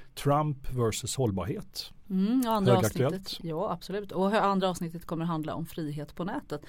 Trump versus hållbarhet. Mm, och andra avsnittet, ja absolut. Och andra avsnittet kommer handla om frihet på nätet.